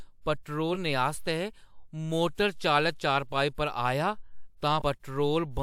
petrol भरने आस्तै motor चालत चारपाई पर आया तां पट्रोल